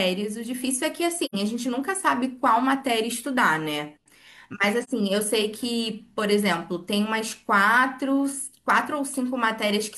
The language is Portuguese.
matérias. O difícil é que, assim, a gente nunca sabe qual matéria estudar, né? Mas, assim, eu sei que, por exemplo, tem umas quatro, quatro ou cinco matérias que